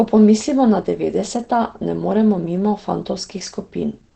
Ko pomislimo na devetdeseta, ne moremo mimo fantovskih skupin.